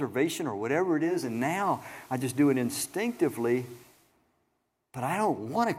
preservation or whatever it is, and now I just do it instinctively, but I don't want to